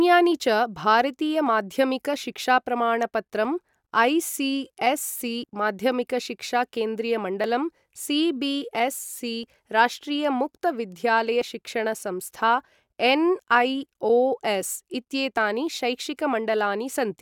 अन्यानि च, भारतीय माध्यमिक शिक्षाप्रमाण पत्रम् ऐ. सी.एस्.सी. ,माध्यमिक शिक्षा केन्द्रीय मण्डलम् सी. बी.एस्.सी. ,राष्ट्रिय मुक्त विद्यालय शिक्षण संस्था एन्.ऐ.ओ.एस्. इत्येतानि शैक्षिक मण्डलानि सन्ति।